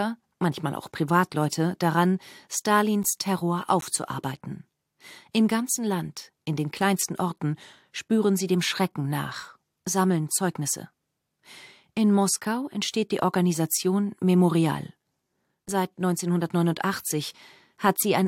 manchmal auch Privatleute, daran, Stalins Terror aufzuarbeiten. Im ganzen Land, in den kleinsten Orten, spüren sie dem Schrecken nach, sammeln Zeugnisse. In Moskau entsteht die Organisation Memorial. Seit 1989 hat sie ein